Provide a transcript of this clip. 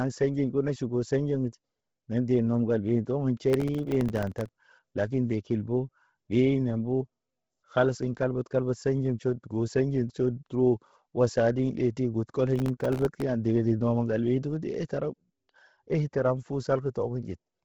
seŋge gona ʃugu seŋgeŋ ti. Me de nɔm ŋgal be do̰ tʃeri ɓe nda tag. Lakin de kil bo, ɓee na mbo. Kalas ḭ kalbat kalbat sḭ njem tʃod ge go sḭ njem tʃod dro. Wa sa di ɓeti god koɲiŋ kalbat ki ya piya degedege do̰ do̰ mo̰ ŋgali e karab. E təraŋ fu sal ke tɔ ge nje